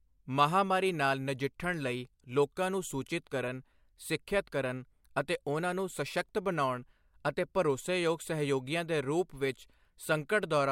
ਮਹਾਮਾਰੀ ਨਾਲ ਨਜਿੱਠਣ ਲਈ ਲੋਕਾਂ ਨੂੰ ਸੂਚਿਤ ਕਰਨ, ਸਿੱਖਿਅਤ ਕਰਨ ਅਤੇ ਉਨ੍ਹਾਂ ਨੂੰ ਸਸ਼ਕਤ ਬਣਾਉਣ ਅਤੇ ਭਰੋਸੇਯੋਗ ਸਹਿਯੋਗੀਆਂ ਦੇ ਰੂਪ ਵਿੱਚ ਸੰਕਟ ਦੌਰਾਨ